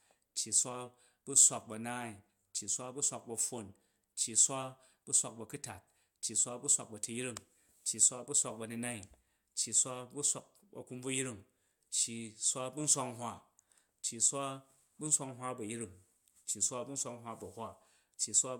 cci swa ba swak ba̱ a̱tatm cci swa ba̱ sirak bu̱ a̱tat cci swa ba̱ swak bu̱ a̱naai, cci swi ba, swak ba̱ apffon, cci swa bu̱ swak bu̱ du̱tat cci swa bu̱ swak ba̱ a̱tiyong ai swa bu̱ swak bu̱ a̱mnai, cci swa bu̱ swak bu̱ swak bu̱ a̱mnai, cci swa bu̱ swak ba̱ a̱kumbvuring cci suta bu̱ nswak nhwa, cci swa bu̱ nswak nhwa ba̱ apring, cci swa bu̱ nswak nhwa bu̱ a̱hwa, cci swa